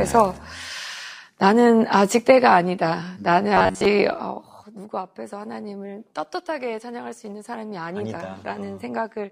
그래서 나는 아직 때가 아니다. 나는 아직 어, 누구 앞에서 하나님을 떳떳하게 찬양할 수 있는 사람이 아니다라는 아니다. 어. 생각을